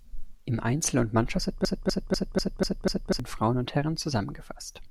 Im Einzel- und Mannschaftswettbewerb den Frauen und Herren zusammengefasst.